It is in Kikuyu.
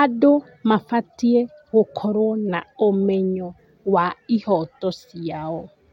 Andũ mabatiĩ gũkorwo na ũmenyo wa ihooto ciao.